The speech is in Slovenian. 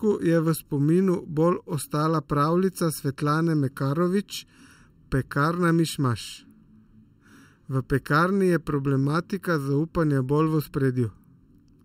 je v spominu bolj ostala pravljica Svetlane Makarovič Pekarna Mišmaš: 'V pekarni je problematika zaupanja bolj v ospredju.